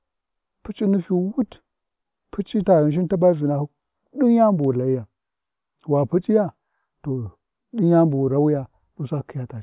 Puc’u nufyu wut, Puc’i ta Ghinsin taba cimar ɗin yani bu wu Layiya, wa Puc’iya to ɗin yani bu wu layi, wa rawiya ɗusa